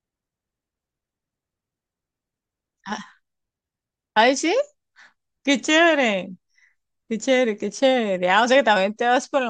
Ah, ay, sí, qué chévere. Qué chévere, qué chévere. Ah, o sea que también te vas por la